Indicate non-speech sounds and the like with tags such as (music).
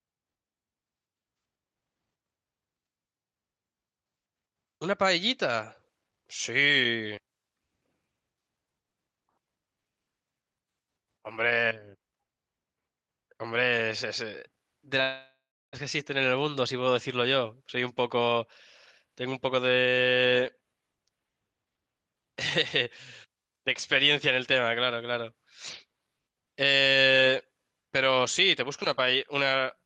¿Una paellita? Sí, hombre, hombre, es, es, eh, de las que existen en el mundo, si puedo decirlo yo. Soy un poco, tengo un poco de, (laughs) de experiencia en el tema, claro, claro. Eh, pero sí, te busco una, paella, una,